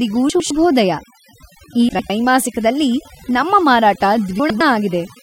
ಶುಭೋದಯ. ಈ ತ್ರೈಮಾಸಿಕದಲ್ಲಿ ನಮ್ಮ ಮಾರಾಟ ದ್ವಿಗುಣ ಆಗಿದೆ